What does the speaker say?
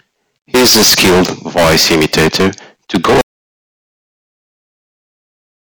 He is a skilled voice imitator to go